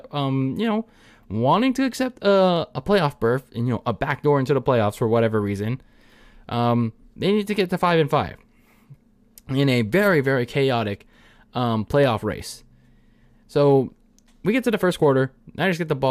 um, you know wanting to accept a, a playoff berth and you know a backdoor into the playoffs for whatever reason. Um, they need to get to five and five in a very very chaotic um, playoff race. So we get to the first quarter. Niners get the